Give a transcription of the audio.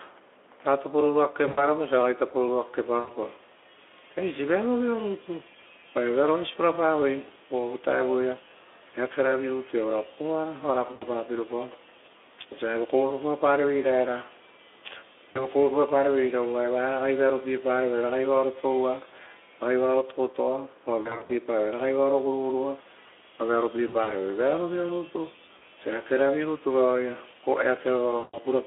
ratapo roua kekeparevere, eisi vearovira rutu, oaia vearo vaisi purapavoi evaraia eake rorutuia varao kovoara avap piropao vosia vokovoro purapareveira era. Uva evaia ragai vearopie parevere toua. Ragai varo totoa ora rugorugoa oa vearopie pareve. Vearovira rutu eakeraviia vara ora